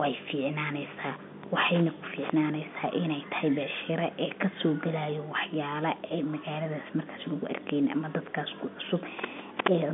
way ficnan neysa waxayna kuficnaneysa inay tahay beecshara kasogalayo waxyala e magaladas marka lagu arkeynin ama magalada